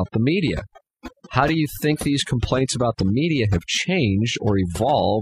the media? How do you think these complaints about the media have changed or evolved